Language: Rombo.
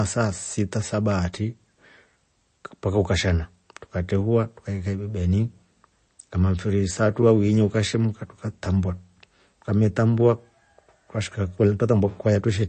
masaa sita saba ati mpaka ukashana ukatehua ukaikya ibibeni ngama. mfiri istau ama iinya ukashemka tukatambua. tukametambua ukashika kwaya. ukatambua kwaya tweshitika